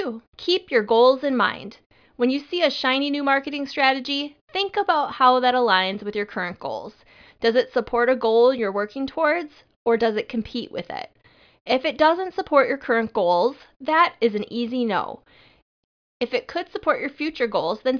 two, keep your goals in mind. When you see a shiny new marketing strategy, think about how that aligns with your current goals. Does it support a goal you're working towards, or does it compete with it? If it doesn't support your current goals, that is an easy no. If it could support your future goals, then